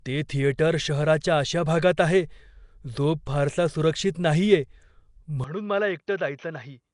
ते थिएटर शहराच्या अशा भागात आहे जो फारसा सुरक्षित नाहीये, म्हणून मला एकटं जायचं नाही.